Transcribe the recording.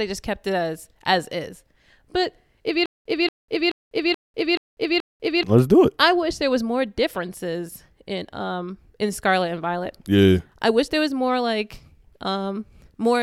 they just kept it as as is. But if you Let's do it. I wish there was more differences in um in Scarlet and Violet. Yeah. I wish there was more like um more